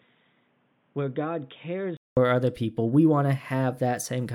Where God cares for other people, we want to have that same kind